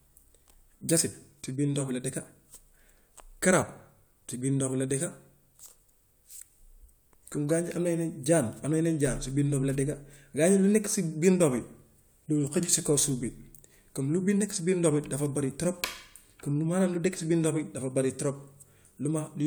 jasit si biir ndox bi la dëkka karaab si biir ndox bi la dëkka comme gaa ñi am na yeneen am na yeneen jaan si biir ndox bi la dëkka gaa ñi lu nekk si biir ndox bi loolu xajul si kaw suuf bi comme lu bi nekk si biir ndox bi dafa bëri trop comme maanaam lu dëkk si biir ndox bi dafa bëri trop lu ma